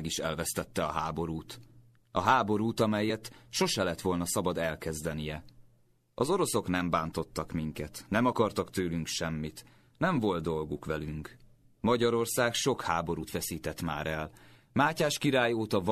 is elvesztette a háborút. A háborút, amelyet sose lett volna szabad elkezdenie. Az oroszok nem bántottak minket, nem akartak tőlünk semmit, nem volt dolguk velünk. Magyarország sok háborút veszített már el. Mátyás király óta